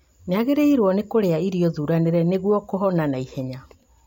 Nĩagĩrĩirwo nĩ kũrĩa irio thuranĩre nĩguo kũhona naihenya